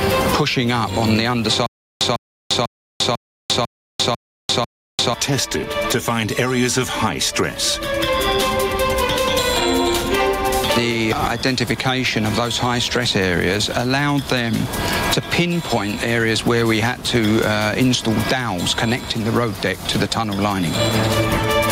pushing up on the underside tested to find areas of high stress. The identification of those high stress areas allowed them to pinpoint areas where we had to uh, install dowels connecting the road deck to the tunnel lining.